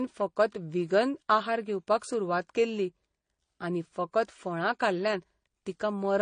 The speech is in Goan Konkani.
फकत व्हिगन आहार घेवपाक सुरवात केल्ली आनी फकत फळां खाल्ल्यान तिका मरण